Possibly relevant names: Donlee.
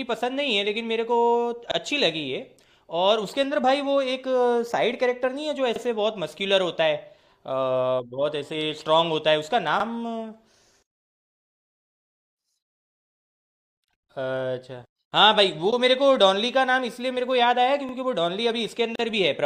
पसंद नहीं है लेकिन मेरे को अच्छी लगी ये और उसके अंदर भाई वो एक साइड कैरेक्टर नहीं है जो ऐसे बहुत मस्क्यूलर होता है अ, बहुत ऐसे स्ट्रांग होता है उसका नाम अच्छा हाँ भाई वो मेरे को डॉनली का नाम इसलिए मेरे को याद आया क्योंकि वो डॉनली अभी इसके अंदर भी है